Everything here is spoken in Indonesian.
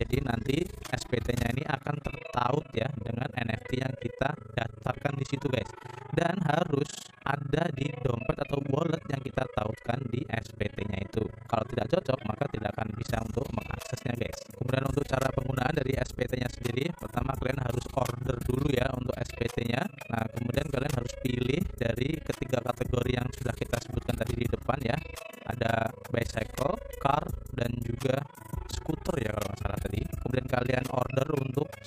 Jadi nanti SPT-nya ini akan tertaut ya dengan NFT yang kita daftarkan di situ guys dan harus ada di dompet atau wallet yang kita tautkan di SPT-nya itu. Kalau tidak cocok, maka tidak akan bisa untuk mengaksesnya, guys. Kemudian untuk cara penggunaan dari SPT-nya sendiri, pertama kalian harus order dulu ya untuk SPT-nya. Nah, kemudian kalian harus pilih dari ketiga kategori yang sudah kita sebutkan tadi di depan ya. Ada bicycle, car, dan juga skuter ya kalau nggak salah tadi kemudian kalian order untuk